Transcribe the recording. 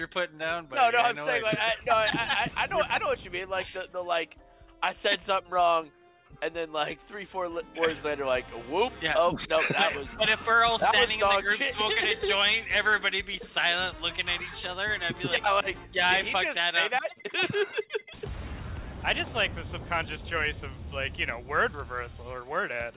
you're putting down. No, no, I'm saying like I, no, I, I, I know I know what you mean. Like the, the like, I said something wrong and then like three, four li- words later, like whoop. Yeah. Oh no, that was. but if we're all standing in the group shit. smoking a joint, everybody be silent, looking at each other, and I'd be like, yeah, like, yeah I fucked that up. That? I just like the subconscious choice of like you know word reversal or word ad.